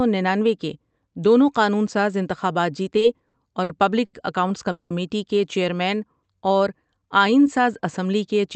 ننانوے کے دونوں قانون ساز انتخابات جیتے، اور پبلک اکاؤنٹس کمیٹی کے چیئرمین اور آئین ساز اسمبلی کے